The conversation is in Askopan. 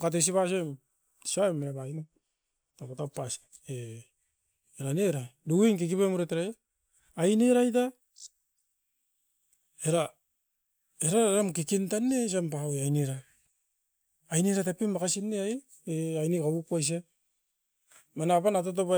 Orokat oisipa suaim, suaim mava ine takutap paais e, eran oira duin kikipai muratarai aine raita era. Era auram kikin tan ne osam paue ainera. Aine ratepin makasine ai e aine kapupoiso, manap pan a tutuboi